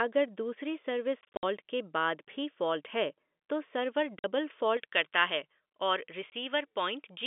अगर दूसरी service fault के बाद भी फ़ॉल्ट है, तो सर्वर डबल फ़ॉल्ट करता है और रिसीवर पॉइंट